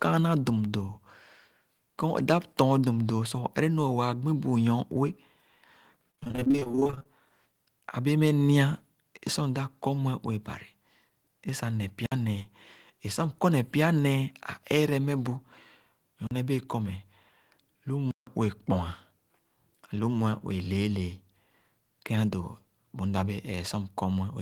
kaana dum doo; kèn o-dap tɔn dum dõõ sah õ-ereme õ-waa gbi bu-nyor-ue. Nyone bẽẽ-wo, ã bẽẽ meh m̃a sor mda kɔr mue-ue Bari ẽ sah neh pyanẽẽ. Ẽ sor mkɔrne pya-nee, ã-eere meh bu nyone bẽẽ kɔr me ãlu mue-ue kpoã, lu-mue-ue lééléé. Ke-adoo bu-mda bẽẽ éé sor mkɔr mue-ue